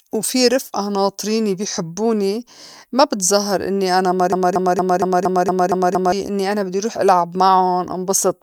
و في رِفئا ناطريني بي حبّوني ما بتظاهر إنّي أنا مريضة إنّي أنا بدّي روح إلعب معُن إنبسط